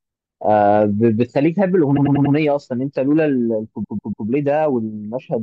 آه ب- بتخليك تحب الاغنيه اصلا انت لولا ال- الكوبليه ده والمشهد